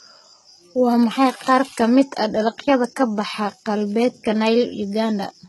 Waa maxay qaar ka mid ah dalagyada ka baxa galbeedka Nile Uganda.